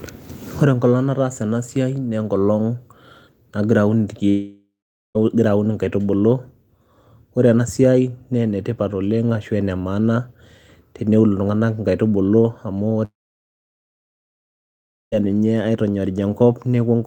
Ore enkolong' nataasa ena siai nee enkolong' nagira aun irkeek nagira aun inkaitubulu. Ore ena siai nee ene tipat oleng' ashu ene maana teneun iltung'anak inkaitubulu amu ore ninye aitonyorij enkop, neeku enkop